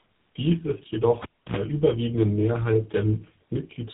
Dies ist jedoch der überwiegenden Mehrheit der Mitgliedstaaten